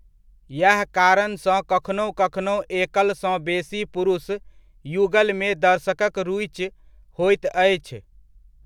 यएह कारणसँ कखनहुँ कखनहुँ एकलसँ बेसी पुरुष युगलमे दर्शकक रुचि होइत अछि।